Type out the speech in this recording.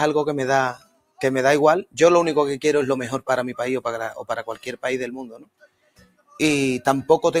algo que me da que me da igual. Yo lo único que quiero es lo mejor para mi país o para, o para cualquier país del mundo, ¿no? Y tampoco